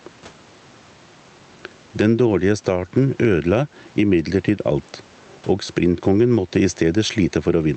Den dårlige starten ødela imidlertid alt, og sprintkongen måtte i stedet slite for å